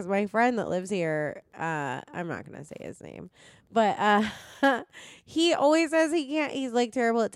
my friend that lives here, uh, I'm not gonna say his name, but uh, he always says he can't. He's like terrible at